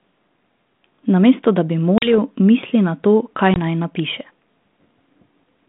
Namesto da bi molil, misli na to, kaj naj napiše.